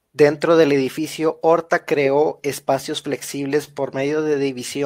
Dentro del edificio, Horta creó espacios flexibles por medio de divisiones